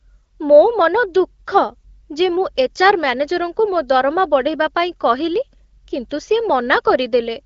ମୋ' ମନ ଦୁଃଖ ଯେ ମୁଁ ଏଚ୍.ଆର୍. ମ୍ୟାନେଜରଙ୍କୁ ମୋ' ଦରମା ବଢ଼େଇବା ପାଇଁ କହିଲି, କିନ୍ତୁ ସିଏ ମନା କରିଦେଲେ